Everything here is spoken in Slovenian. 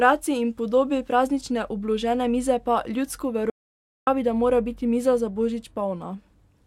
dekoraciji in podobi praznične obložene mize pa: "Ljudsko verovanje pravi, da mora biti miza za božič polna ...